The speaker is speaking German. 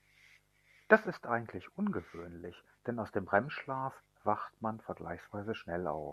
Das ist eigentlich ungewöhnlich, denn aus dem REM-Schlaf wacht man vergleichsweise schnell auf.